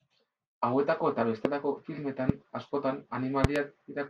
Hauetako eta bestelako filmetan, askotan animaliak dira